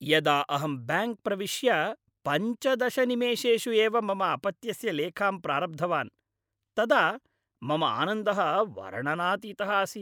यदा अहं ब्याङ्क् प्रविश्य पञ्चदश निमेषेषु एव मम अपत्यस्य लेखां प्रारब्धवान् तदा मम आनन्दः वर्णनातीतः आसीत्।